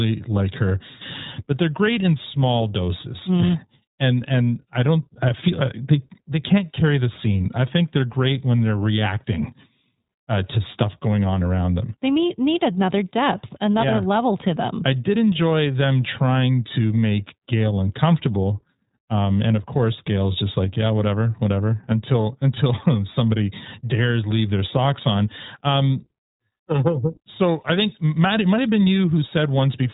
like her, but they're great in small doses. Mm and and I don't I feel uh, they they can't carry the scene. I think they're great when they're reacting uh, to stuff going on around them. They meet, need another depth, another yeah. level to them. I did enjoy them trying to make Gail uncomfortable. Um, and of course, Gail's just like, yeah, whatever, whatever, until until somebody dares leave their socks on. Um, so I think Matt, it might have been you who said once